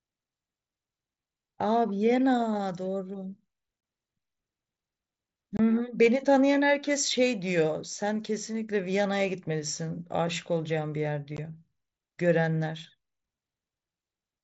Aa Viyana doğru. Hı hı. Beni tanıyan herkes şey diyor. Sen kesinlikle Viyana'ya gitmelisin. Aşık olacağın bir yer diyor. Görenler.